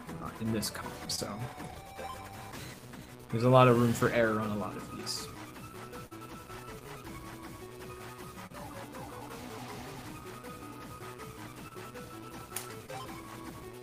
uh, in this comp, so there's a lot of room for error on a lot of these.